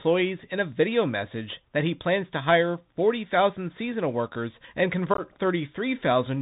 employees in a video message that he plans to hire 40,000 seasonal workers and convert 33,000